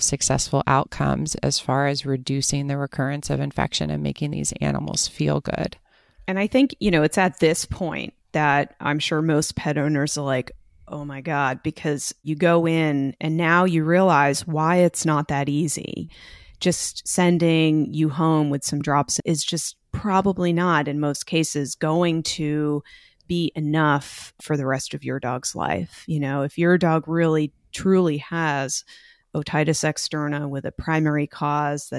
successful outcomes as far as reducing the recurrence of infection and making these animals feel good. And I think, you know, it's at this point that I'm sure most pet owners are like, oh my God, because you go in and now you realize why it's not that easy. Just sending you home with some drops is just probably not, in most cases, going to be enough for the rest of your dog's life. You know, if your dog really truly has otitis externa with a primary cause that